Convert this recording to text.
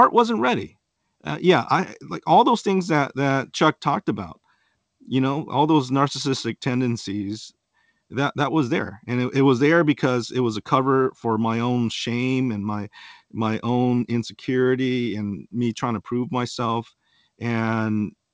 wasn't ready. Uh, yeah, I like all those things that that Chuck talked about. You know, all those narcissistic tendencies that that was there, and it, it was there because it was a cover for my own shame and my my own insecurity and me trying to prove myself. And